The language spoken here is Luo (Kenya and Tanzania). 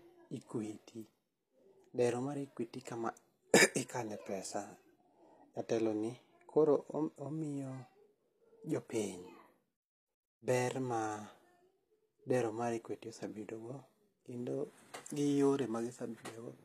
Equity. Dero mar Equity kama ikane pesa. Jatelo ni koro omiyo jopiny ber ma dero mar Equity osebedo kendo gi yore magisebedogo